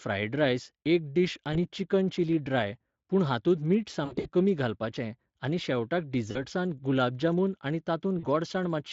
fried rice एक dish आनी chicken chilli dry, पूण हातूंत मीठ सामकें कमी घालपाचें आनी शेवटाक डिजर्टसान गुलाब जामून आनी तातूंत गोडसाण मातशी